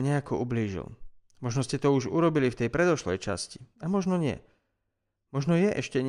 nejako ublížil. Možno ste to už urobili v tej predošlej časti, a možno nie. Možno je ešte